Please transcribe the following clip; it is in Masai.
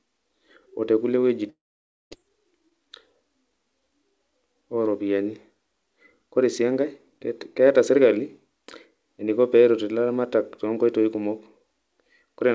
oo te kulie wuejitin oo ropiyiani. ore sii enkae, ore sii enkae keeta sirkali eneiko pee eret ilaramatak too nkoitoi kumok. ore